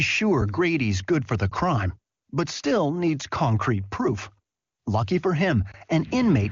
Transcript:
sure Grady's good for the crime, but still needs concrete proof. Lucky for him, an inmate